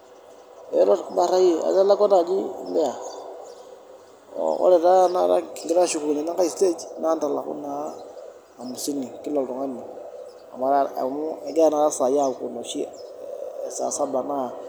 . Aitalakua naaji mia, oh ore taa tenakata kigira ashuko mpaka enkae stage naa italaku naa hamisini kila oltungani amu egira naa tenakata saai aaku noshi eh saa saba